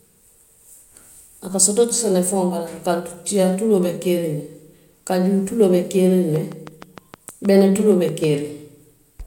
A soto senfeŋo bala le kantu tiya tuloo be keeriŋ ne, kajuu tuloo be keeriŋ ne, bene tuloo be keeriŋ.